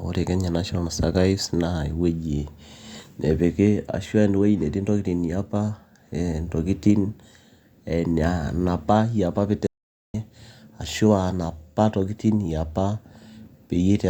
ore Kenyanational archives naa ewueji nepiki ashua ewueji natii intokitin yiapa eeh ntokitin eee napa yiapa peiteruni ashua napa tokitin yapa peyie